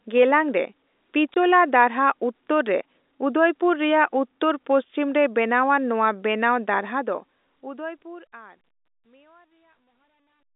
ᱜᱮᱞᱟᱝ ᱨᱮ ᱯᱤᱪᱳᱞᱟ ᱫᱟᱨᱦᱟ ᱩᱛᱛᱚᱨ ᱨᱮ ᱩᱫᱚᱭᱯᱩᱨ ᱨᱮᱭᱟᱜ ᱩᱛᱛᱚᱨ ᱯᱚᱥᱪᱷᱤᱢ ᱨᱮ ᱵᱮᱱᱟᱣᱟᱱ ᱱᱚᱣᱟ ᱵᱮᱱᱟᱣ ᱫᱟᱨᱦᱟ ᱫᱚ ᱩᱫᱚᱭᱯᱩᱨ ᱟᱨ ᱢᱮᱵᱟᱨ ᱨᱮᱭᱟᱜ ᱢᱚᱦᱟᱨᱟᱱᱟ